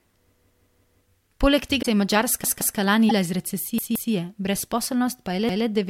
Poleg tega je Madžarska lani izvila iz recesije, brezposelnost pa je le